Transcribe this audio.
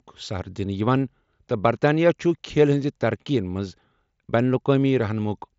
سہرا دِنہٕ یِوان، تہٕ برطانیہ چھُ کھیل ہنٛز ترقی منٛز بین الاقوٲمی رہنما ہٕک